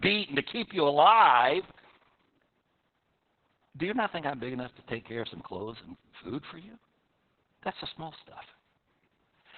beat and to keep you alive, do you not think I'm big enough to take care of some clothes and food for you? That's the small stuff.